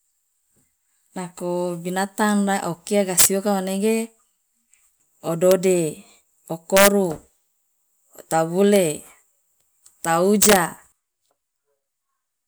Nako binatang okia gasi oka manege o dode o koru tabule tauja